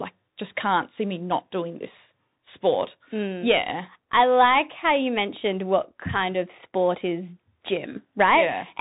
like, just can't see me not doing this sport. Mm. Yeah. I like how you mentioned what kind of sport is gym, right? Yeah.